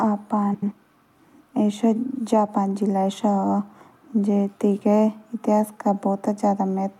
जो देख ए। तिके इतिहास का भूत जयदा महुतव